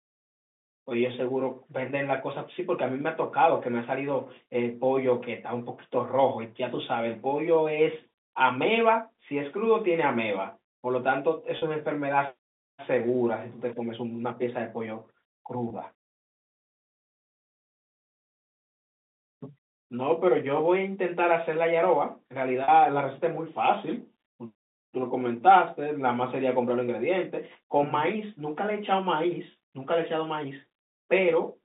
pues ellos seguro venden la cosa, sí, porque a mí me ha tocado que me ha salido el pollo que está un poquito rojo. Y ya tú sabes, el pollo es ameba, si es crudo tiene ameba. Por lo tanto, es una enfermedad segura si tú te comes una pieza de pollo cruda. No, pero yo voy a intentar hacer la yaroba. En realidad, la receta es muy fácil. Tú lo comentaste, la más sería comprar los ingredientes. Con maíz, nunca le he echado maíz, nunca le he echado maíz, pero